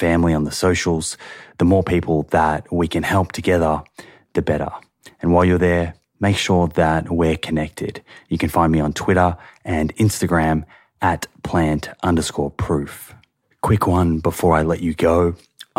family on the socials. The more people that we can help together, the better. And while you're there, make sure that we're connected. You can find me on Twitter and Instagram at plant underscore proof. Quick one before I let you go.